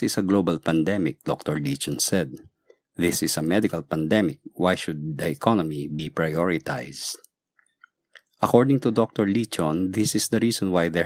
is a global pandemic, Dr. Leachon said. This is a medical pandemic. Why should the economy be prioritized? According to Dr. Leachon, this is the reason why there